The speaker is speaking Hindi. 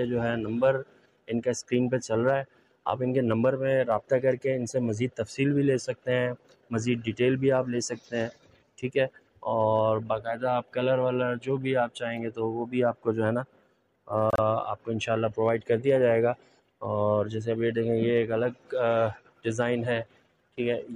जो है नंबर इनका स्क्रीन पे चल रहा है आप इनके नंबर में रबता करके इनसे मज़ीद तफसील भी ले सकते हैं मज़ीद डिटेल भी आप ले सकते हैं ठीक है और बाकायदा आप कलर वलर जो भी आप चाहेंगे तो वो भी आपको जो है ना आपको इन प्रोवाइड कर दिया जाएगा और जैसे अभी देखें ये एक अलग डिज़ाइन है ठीक है